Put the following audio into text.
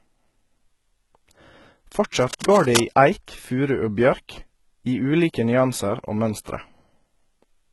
Fortsatt går det i eik, furu og bjørk - i ulike nyanser og mønstre.